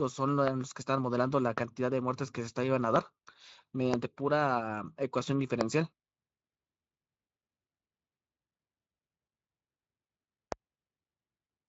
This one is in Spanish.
son lo- los que están modelando la cantidad de muertes que se está iban a dar mediante pura ecuación diferencial.